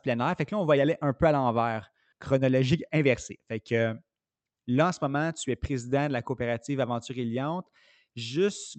plein air. Fait que là, on va y aller un peu à l'envers, chronologique inversée. Fait que là, en ce moment, tu es président de la coopérative Aventure Éliante juste,